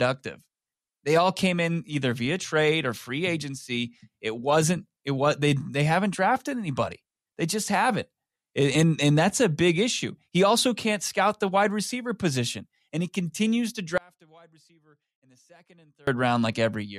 productive, they all came in either via trade or free mm-hmm. agency. It wasn't it was they they haven't drafted anybody. They just haven't. And and that's a big issue. He also can't scout the wide receiver position and he continues to draft third round like every year.